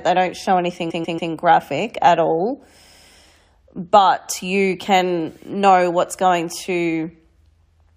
they don't show anything graphic at all, but you can know what's going to